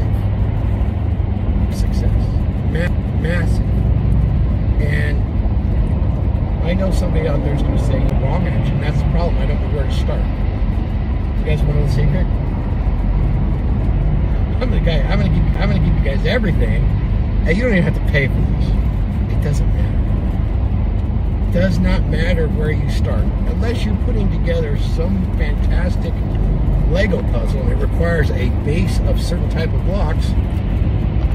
success. Massive. And I know somebody out there is going to say, the wrong action? That's the problem. I don't know where to start. You guys want to know the secret? I'm the guy. I'm going to give you guys everything, and you don't even have to pay for this. It doesn't matter does not matter where you start. Unless you're putting together some fantastic Lego puzzle and it requires a base of certain type of blocks,